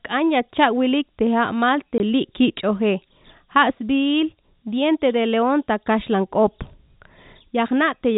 yakan ya cha te ha mal te li Hasbil diente de leon ta kashlan kop. yakana